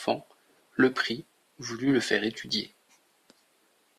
l'enfant, le prit, voulut le faire étudier.